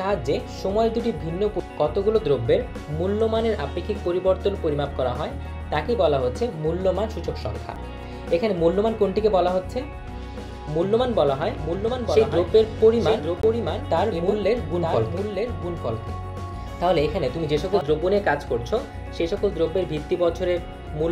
সাহায্যে সময় দুটি ভিন্ন কতগুলো দ্রব্যের মূল্যমানের আপেক্ষিক পরিবর্তন পরিমাপ করা হয় তাকে বলা হচ্ছে মূল্যমান সূচক সংখ্যা এখানে মূল্যমান কোনটিকে বলা হচ্ছে মূল্যমান বলা হয় সেই দ্রব্যের পরিমাণ তার মূল্যের গুণফলকে তাহলে এখানে তুমি যে সকল দ্রব্য নিয়ে কাজ করছো সেই সকল দ্রব্যের ভিত্তি বছরের মূল্য